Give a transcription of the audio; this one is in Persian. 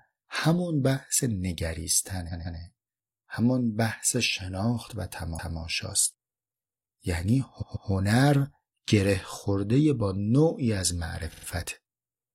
همون بحث نگریستنه همون بحث شناخت و تماشاست یعنی هنر گره خورده با نوعی از معرفت